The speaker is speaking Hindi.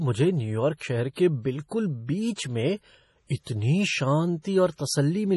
मुझे न्यूयॉर्क शहर के बिलकुल बीच में इतनी शांति और तसल्ली मिली।